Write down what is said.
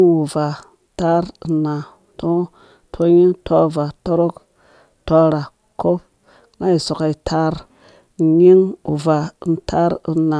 uvaa taar unaa untɔɔ tɔnyin tɔvaa tɔrɔk tɔrha kop nga awu soka itaar unyin uvaa taar unaa